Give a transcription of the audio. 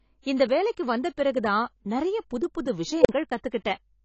இந்த வேலைக்கு வந்த பிறகுதான் நெறைய புதுப்புது விஷயங்கள் கத்துக்கிட்டேன்.